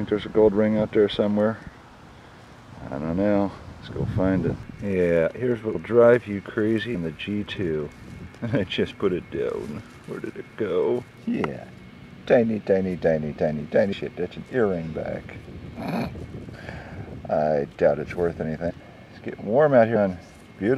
there's a gold ring out there somewhere? I don't know. Let's go find it. Yeah, here's what drive you crazy on the G2. I just put it down. Where did it go? Yeah, Tiny, tiny, tiny, tiny, tiny shit. That's an earring back. I doubt it's worth anything. It's getting warm out here sun.